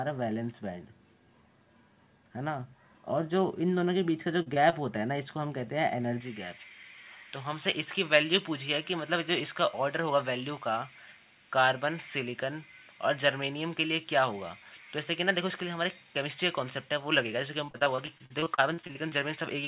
हमारा valence band है ना और जो इन दोनों के बीच का जो गैप होता है ना इसको हम कहते हैं एनर्जी गैप तो हमसे इसकी वैल्यू पूछी है कि मतलब जो इसका ऑर्डर होगा वैल्यू का कार्बन सिलिकन और जर्मेनियम के लिए क्या होगा तो ऐसे कि ना देखो इसके लिए हमारे केमिस्ट्री का कॉन्सेप्ट है वो लगेगा जैसे कि हम पता हुआ कि देखो कार्बन सिलिकन जर्मेनियम सब एक ही ग्रुप से